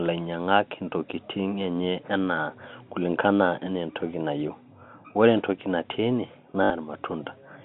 ilainyang'ak intokin enye anaa kulingana anaa entoki eneyeu. Ore entoki natii ene, naa ilmatunda,